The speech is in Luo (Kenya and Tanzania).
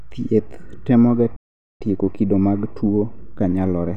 thieth temoga tieko kido mag tuwo ka nyalore